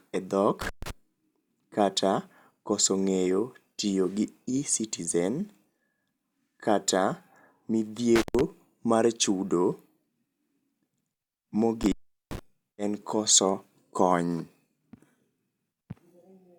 e dhok, kata koso ng'eyo tiyo gi Ecitizen, kata midhiero mar chudo, mogik en koso kony.